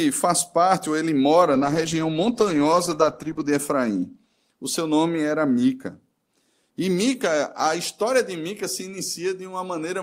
faz parte ou ele mora na região montanhosa da tribo de Efraim. O seu nome era Mica. E Mica, a história de Mica se inicia de uma maneira